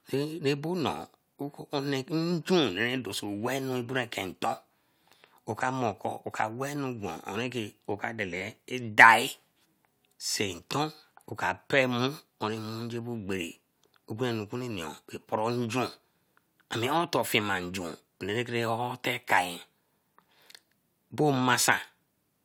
Abo noo, nju renke doso wenubureken nyen oka mor kor oka weeh nu gwen oka dala edie sentor oka peemu, mmu jobe ogbere ogunrun anukuni yo bey poron njun. Ame otor fimanjun bo masan